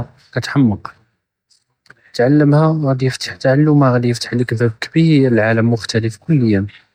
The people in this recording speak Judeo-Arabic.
כִּתְחַמַק תַעַלְּמָה, ג'אדי יִפְתַח לְכּ בַּאב כְּבִיר לעוָאלם מֻכְתַלִף כִּלְיָא